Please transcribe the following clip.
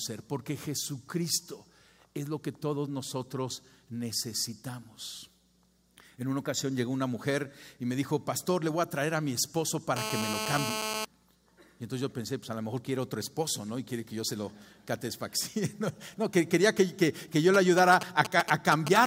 Porque Jesucristo es lo que todos nosotros necesitamos. En una ocasión llegó una mujer y me dijo, pastor, le voy a traer a mi esposo para que me lo cambie. Y entonces yo pensé, pues a lo mejor quiere otro esposo, ¿no? Y quiere que yo se lo catesfaxie. No, que, quería que, yo le ayudara a, cambiarlo.